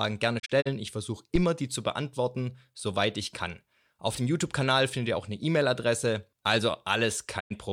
Fragen gerne stellen. Ich versuche immer, die zu beantworten, soweit ich kann. Auf dem YouTube-Kanal findet ihr auch eine E-Mail-Adresse, also alles kein